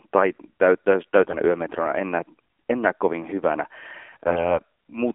tai täytänä yömetrona en näe, en näe kovin hyvänä öö,